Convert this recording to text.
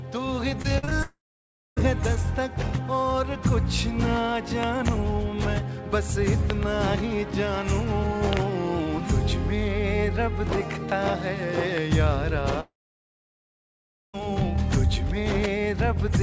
तू ही दिल है दस्तक और कुछ ना जानू मैं बस इतना ही जानू तुझ में रब दिखता है यारा करूं तुझ में रब